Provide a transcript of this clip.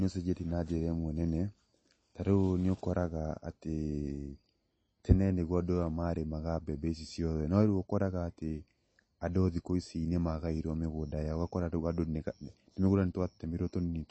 nĩũcenjetie na njĩra ĩmwe nene, ta rĩu nĩũkoraga atĩ tene nĩguo andũ marĩmaga mbembe ici ciothe, no rĩu ũkoraga atĩ andũ thikũ ici nĩmagaĩirwo mĩgũnda yao, ũgakora rĩu tũmĩgũnda nĩtwatemirwo tũnini